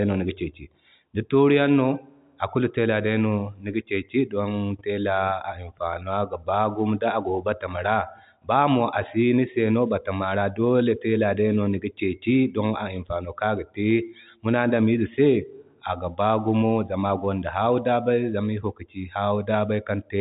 no niga keki. Di tooriyaŋ no a kulu tela day no niga keki don tela a imfano ga baa gumo daa go batama ra. Ba mo asi ni se batama ra dole tela day no niga keki don a imfano kan aga te munadamize se a ga baa gumo zama a gwanda haawi daabay, zama ifo kaki hawi daabay kan